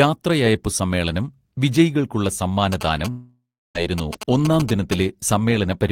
യാത്രയയപ്പു സമ്മേളനം വിജയികൾക്കുള്ള സമ്മാനദാനം എന്നിവയായിരുന്നു ഒന്നാം ദിനത്തിലെ സമ്മേളന